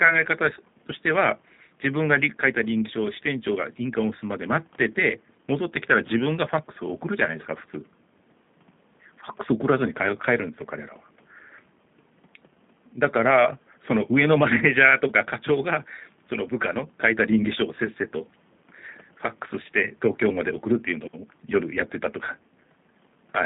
考え方としては、自分がり書いた稟議書を支店長が印鑑を押すまで待ってて、戻ってきたら自分がファックスを送るじゃないですか、普通。ファックス送らずに帰るんですよ、彼らは。だから、その上のマネージャーとか課長が、その部下の書いた稟議書をせっせとファックスして東京まで送るっていうのを夜やってたとか。は